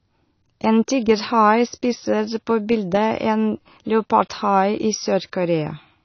En tigerhai spiser på bildet en leopardhai i Sør-Korea.